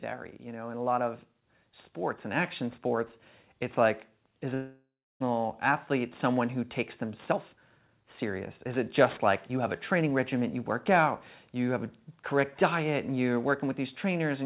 vary. You know, in a lot of sports and action sports, it's like is professional athlete someone who takes themselves serious? Is it just like you have a training regimen, you work out, you have a correct diet, and you're working with these trainers, and